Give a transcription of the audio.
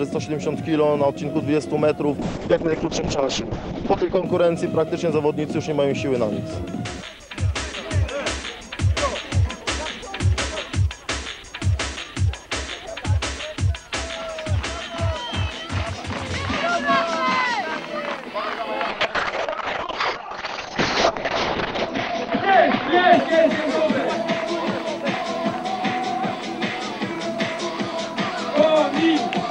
170 kg na odcinku 20 metrów w jak najkrótszym czasie. Po tej konkurencji praktycznie zawodnicy już nie mają siły na nic.